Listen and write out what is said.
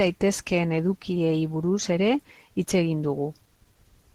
daitezkeen edukiei buruz ere hitz egin dugu.